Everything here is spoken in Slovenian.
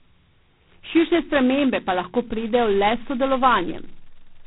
Širše spremembe pa lahko pridejo le s sodelovanjem.